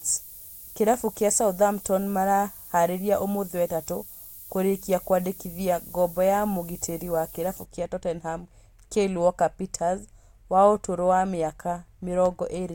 kĩrabu kĩa Southampton mareharĩrĩria ũmũthĩ wetatũ kũrĩkia kwandĩkithia ngombo ya mũgitĩri wa kĩrabu gĩa Tottenham Kyle Walker-Peters wa ũturũ wa mĩaka mĩrongo ĩrĩ